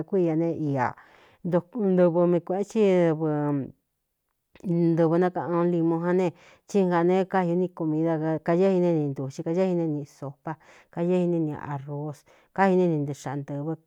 ikakui ña ne iā ntɨvɨ mii kuēꞌetsi dɨvɨntɨvɨ nákaꞌan óun limu ján ne cí njānēé kái u ni kumida kaéé iné ni ntu ci kaé iné niꞌ sopa kaéé iní ni ārus káji né ni ntɨxaꞌandɨ̄vɨ